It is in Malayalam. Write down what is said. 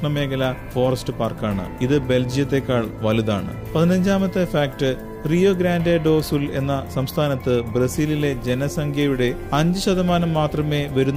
ഉഷ്ണമേഖല ഫോറസ്റ്റ് പാർക്കാണ് ഇത് ബെൽജിയത്തെക്കാൾ വലുതാണ് പതിനഞ്ചാമത്തെ ഫാക്റ്റ് റിയോ ഗ്രാൻഡെ ഡോസുൽ എന്ന സംസ്ഥാനത്ത് ബ്രസീലിലെ ജനസംഖ്യയുടെ അഞ്ച് ശതമാനം മാത്രമേ